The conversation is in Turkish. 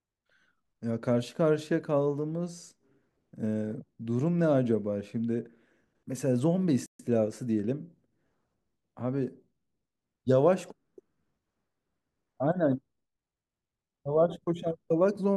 Ya karşı karşıya kaldığımız e, durum ne acaba? Şimdi Mesela zombi istilası diyelim. Abi yavaş aynen yavaş koşan salak